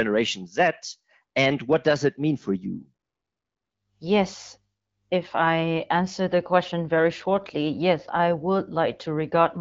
Generation Z, and what does it mean for you? Yes, if I answer the question very shortly, yes, I would like to regard